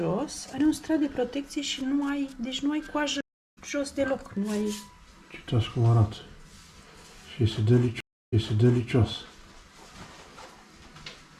jos, are un strat de protecție și nu ai, deci nu ai coajă jos deloc. Nu ai... Uitați cum arată. Și este delicios.